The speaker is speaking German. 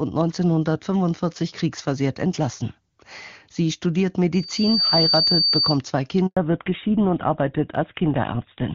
und 1945 kriegsversehrt entlassen. Sie studiert Medizin, heiratet, bekommt zwei Kinder, wird geschieden und arbeitet als Kinderärztin.